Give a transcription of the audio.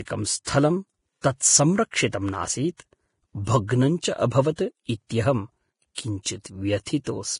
स्थलं तत् संरक्षितं नासीत्, भग्नञ्च अभवत् इत्यहं किञ्चित् व्यथितोऽस्मि।